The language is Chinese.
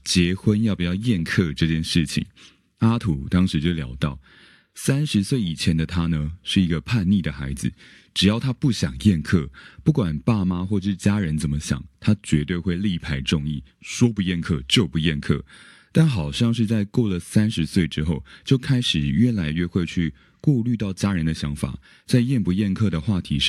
结婚要不要宴客这件事情。阿土当时就聊到。三十岁以前的他呢，是一个叛逆的孩子，只要他不想宴客，不管爸妈或是家人怎么想，他绝对会力排众议，说不宴客就不宴客。但好像是在过了三十岁之后，就开始越来越会去顾虑到家人的想法，在宴不宴客的话题